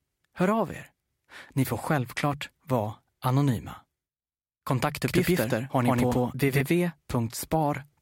hör av er. Ni får självklart vara anonyma. Kontaktuppgifter har ni på www.sparpodcast.com.